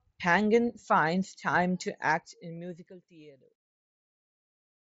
Pangan finds time to act in musical theater.